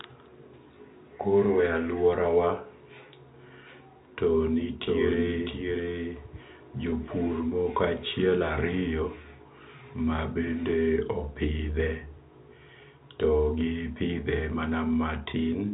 koro e aluorawa to nitiere jo pur moko achiel ariyo moko ma bende opithe, gipithe mana matin